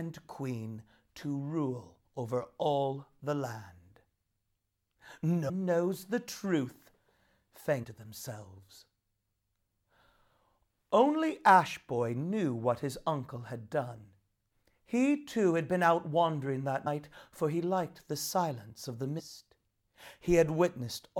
and queen to rule over all the land. No one knows the truth, Feng to themselves. Only Ashboy knew what his uncle had done. He too had been out wandering that night, for he liked the silence of the mist. He had witnessed